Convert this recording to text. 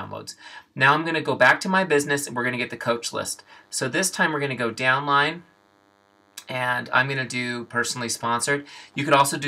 downloads. Now I'm gonna go back to my business and we're gonna get the coach list. So this time we're gonna go downline and I'm gonna do personally sponsored. You could also do